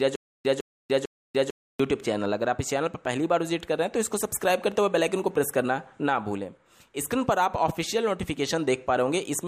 YouTube channel अगर आप इस चैनल पर पहली बार विजिट कर रहे हैं तो इसको सब्सक्राइब करते हुए बेलाइकन को प्रेस करना ना भूलें स्क्रीन पर आप ऑफिशियल नोटिफिकेशन देख पा रहे होंगे इसमें